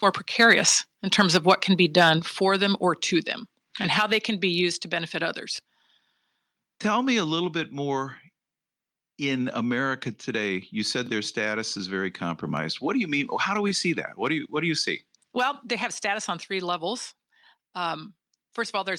more precarious in terms of what can be done for them or to them and how they can be used to benefit others. Tell me a little bit more in America today. You said their status is very compromised. What do you mean? How do we see that? What do you What do you see? Well, they have status on three levels. Um, first of all, there's